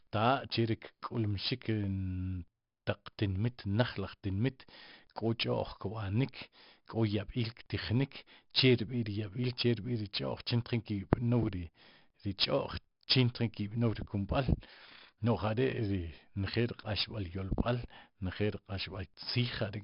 qtaa che ri kk'ulmxik taq tinmit naaj naaj taq laj tinmiit kó ch'o'j kb'anik k'o yab'iil ktij nik che rb'i ri yab'iil che rb'i' ri ch'o'j chin tjin ki'b'noy ri ch'o'j chin tjun ki'pnoy ri kumb'al no'j are ri njeel ri q'aax b'al yolb'al njeel ri q'axb'al tziij